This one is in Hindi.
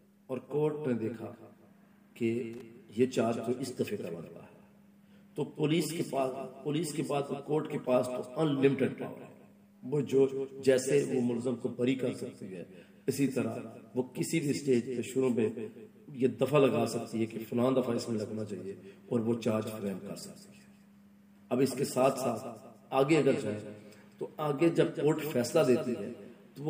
और कोर्ट ने देखा कि ये चार्ज तो इस तो दफ़े का बनता है तो, तो पुलिस के पास पुलिस के पास कोर्ट के पास तो अनलिमिटेड पावर तो है वो जो जैसे वो मुलजम को बरी कर सकती है इसी तरह वो किसी भी स्टेज पे शुरू में ये दफ़ा लगा सकती है कि फ़लान दफ़ा इसमें लगना चाहिए और वो चार्ज फ्रेम कर सकती है अब इसके साथ साथ आगे अगर जाए तो आगे जब कोर्ट फैसला देती है तो वो